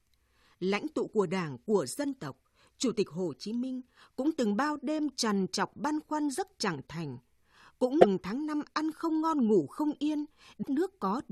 Lãnh tụ của Đảng, của dân tộc, Chủ tịch Hồ Chí Minh cũng từng bao đêm trằn trọc băn khoăn giấc chẳng thành, cũng từng tháng năm ăn không ngon ngủ không yên để nước có